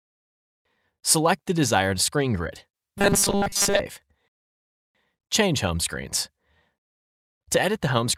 Select the desired screen grid, then select Save. Change home screens. To edit the home